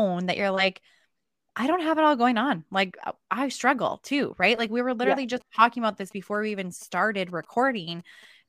own that you're like, I don't have it all going on. Like uh, I struggle too, right? Like we were literally yeah. just talking about this before we even started recording